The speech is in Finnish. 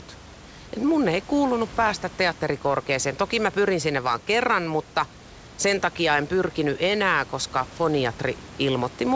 Et mun ei kuulunut päästä teatterikorkeeseen. Toki mä pyrin sinne vaan kerran, mutta sen takia en pyrkinyt enää, koska foniatri ilmoitti